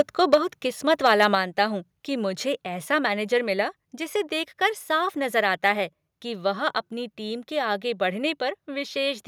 को बहुत किस्मत वाला मानता हूँ कि मुझे ऐसा मैनेजर मिला जिसे देख कर साफ नजर आता है कि वह अपनी टीम के आगे बढ़ने पर विशेष